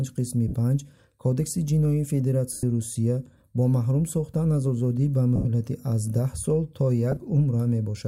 қисми 5 кодекси ҷиноии федератсияи русия бо маҳрум сохтан аз озодӣ ба муҳлати аз 10 сол то як умр мебошад